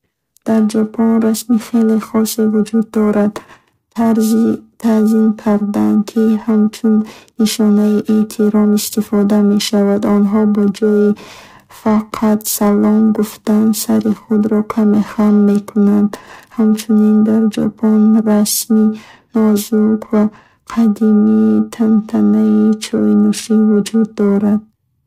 Дар Ҷопон расми хеле хосе вуҷуд дорад. Тазим кардан, ки ҳамчун нишонаи эҳтиром истифода мешавад. Онҳо ба ҷои фақат «салом» гуфтан, сари худро каме хам мекунанд. Ҳамчунин, дар Ҷопон расми нозук ва қадимии тантанаи чойнӯшӣ вуҷуд дорад.